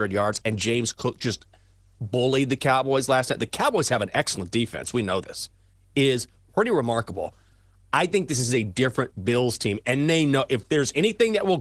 yards and James Cook just bullied the Cowboys last night, the Cowboys have an excellent defense. We know this, is pretty remarkable. I think this is a different Bills team, and they know if there's anything that will